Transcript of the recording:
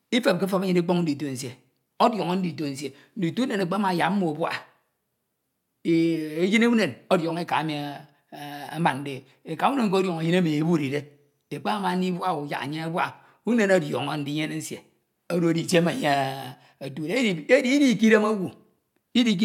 ifepkefep anyin ikpọñ ndito nsie, ọdiọña ndito nsie, ndito unen akpamse yak mmo abucha, eyin unen ọdiọñọ eka emi amaude e, eka oro nko ọdiọñọ eyin emi enye ebunide, ekpamama ndibuak o yak enye abuak unen ọdiọñọ ndinyene nsie oro edi atie emi enye otude edi. Idi